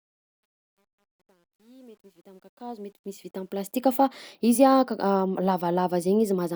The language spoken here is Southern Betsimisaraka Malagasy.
misy vita am- mety misy vita am'vy, mety misy vita am'kakazo, mety misy vita am'plastika fa izy a kak- lavalava zaigny izy